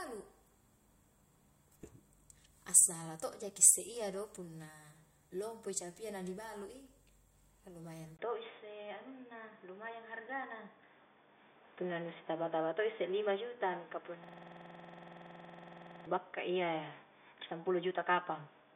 balu, assahala to' jaki isse iya do, punna lompoi capia na ni balu i, lumayan to' isse anunna, lumayan hargana, punna nu sitaba-taba to isse lima juta, mingka punna bakka iya, rie sampulo juta kapang.